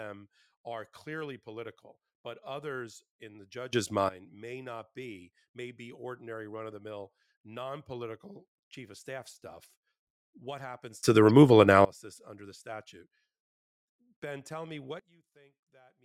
them are clearly political, but others in the judge's mind may not be, may be ordinary run of the mill, non political chief of staff stuff. What happens to the removal analysis under the statute? Ben, tell me what you think that